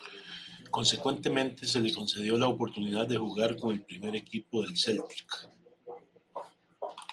Consecuentemente, se le concedió la oportunidad de jugar con el primer equipo del Celtic.